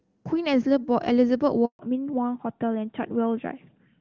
Queen Elizabeth Walk Min Wah Hotel and Chartwell Drive